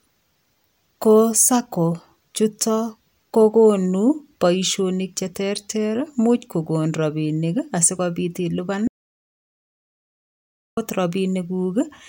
ko saving and credit cooperative society chutoon ko konuu boisionik che terter imuuch kokoon rapinik asikobiit ilupaan akoot rapinik guug